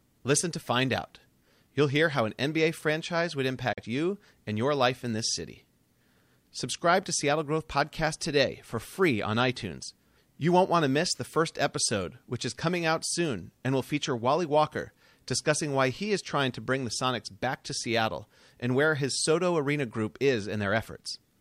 Listen to find out. You'll hear how an NBA franchise would impact you and your life in this city. Subscribe to Seattle Growth Podcast today for free on iTunes. You won't want to miss the first episode, which is coming out soon and will feature Wally Walker discussing why he is trying to bring the Sonics back to Seattle and where his SoDo Arena group is in their efforts.